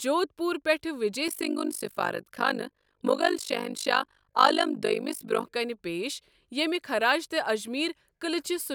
جودھ پور پیٹھہٕ وجے سنگھن سفارت خانہٕ مُغل شہنشاہ عالم دویمس برونہہ كٕنہِ پیش ، ییمہِ خراجتہٕ اجمیر قلعٕچ